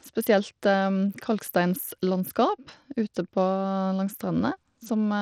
Spesielt kalksteinslandskap ute på langs strendene, som